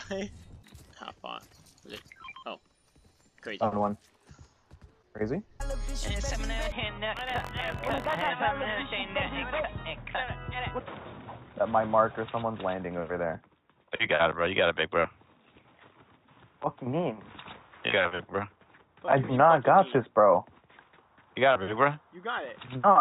I fly. Hop on. Oh, crazy. Found one. Crazy. And someone out here now cut and cut and someone out cut and cut. At my marker, someone's landing over there. Oh, you got it, bro. You got it, big bro. What do you mean? You got it, big bro. I do not got this, bro. You got it, big bro. You got it. No,